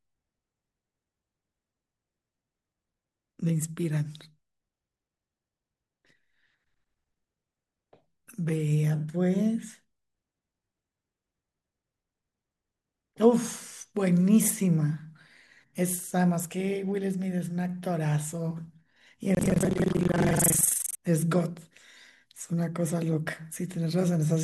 me inspiran. Vea, pues. Uf, buenísima. Es además que Will Smith es un actorazo. Y en esa película es, es God. Es una cosa loca. Sí, tienes razón. Esas